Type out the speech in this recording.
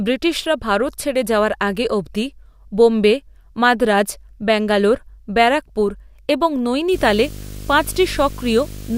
ব্রিটিশরা ভারত ছেড়ে যাওয়ার আগে অবধি বোম্বে, মাদ্রাজ, ব্যাঙ্গালোর, ব্যারাকপুর এবং নৈনিতালে পাঁচটি সক্রিয়